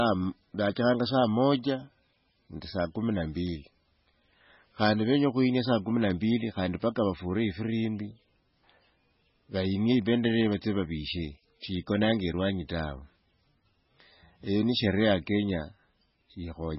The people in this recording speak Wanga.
sam vachikhanga saa moja, nende saa kumi na mbili khandi nivenya khuinia saa kumi khandi paka vafure ifirimbi, yayinie ependereyo vatsye vavishe, sheikonanga elwanyi tawe eyo nio esheria ya kenya